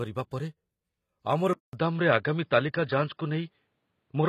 କରିବା ପରେ ଆମର ଗୋଦାମରେ ଆଗାମୀ ତାଲିକା ଯାଞ୍ଚକୁ ନେଇ ମୋର